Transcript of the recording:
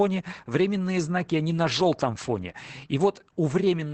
фоне, временные знаки, они на желтом фоне. И вот у временного